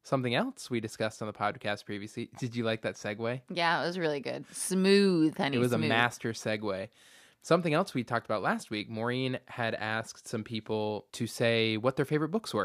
Something else we discussed on the podcast previously. Did you like that segue? Yeah, it was really good. Smooth, honey. It was smooth. a master segue. Something else we talked about last week, Maureen had asked some people to say what their favorite books were